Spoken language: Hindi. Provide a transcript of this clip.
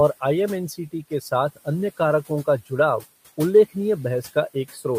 और आईएमएनसीटी के साथ अन्य कारकों का जुड़ाव उल्लेखनीय बहस का एक स्रोत